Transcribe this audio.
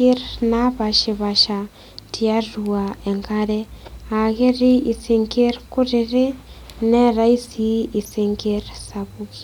napashipasha tiatua enkare aketii isinkirr kutitik neetae sii isinkirr sapukin.